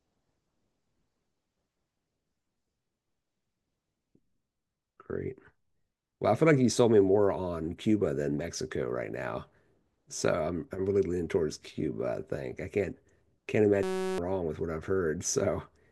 Great. Well, I feel like you sold me more on Cuba than Mexico right now. So I'm I'm really leaning towards Cuba, I think. I can't can't imagine wrong with what I've heard. So